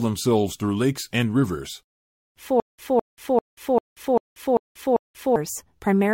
themselves through lakes and rivers. 4. herbivores, primarily